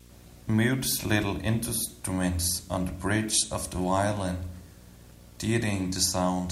Mutes little instruments on the bridge of the violin, deadening the sound.